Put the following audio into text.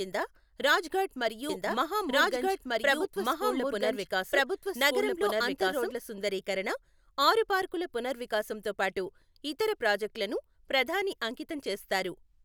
కింద రాజఘాట్ మరియు మహామూర్గంజ్ ప్రభుత్వ స్కూళ్ల పునర్వికాసం, నగరంలో అంతర్ రోడ్ల సుందరీకరణ, ఆరు పార్కుల పునర్వికాసంతో పాటు ఇతర ప్రాజెక్టులను ప్రధాని అంకితం చేస్తారు.